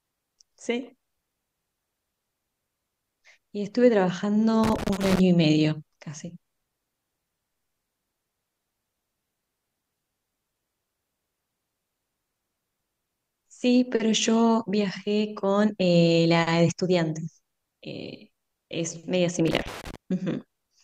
Sí. Y estuve trabajando un año y medio, casi. Sí, pero yo viajé con eh, la de estudiantes. Eh, es media similar. Ujú,